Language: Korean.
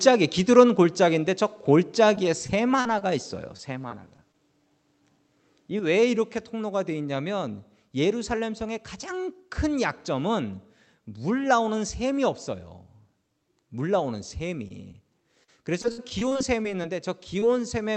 골짜기, 기드론 골짜기인데 저 골짜기에 샘 하나가 있어요. 샘 하나가. 이 왜 이렇게 통로가 돼 있냐면 예루살렘 성의 가장 큰 약점은 물 나오는 샘이 없어요. 물 나오는 샘이. 그래서 저 기온샘이 있는데 저 기온샘의